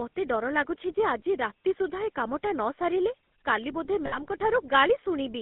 ମତେ ଡର ଲାଗୁଛି ଯେ ଆଜି ରାତି ସୁଦ୍ଧା ଏ କାମଟା ନସାରିଲେ, କାଲି ବୋଧେ ମ୍ୟାମ୍‌ଙ୍କୁ ଠାରୁ ଗାଳି ଶୁଣିବି ।